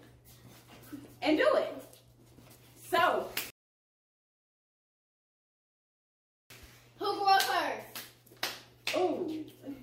and do it. So, who goes first? Oh,